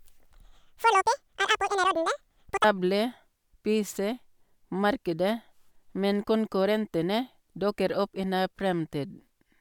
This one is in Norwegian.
Foreløpig er Apple enerådende på tavle-pc-markedet, men konkurrentene dukker opp i nær fremtid.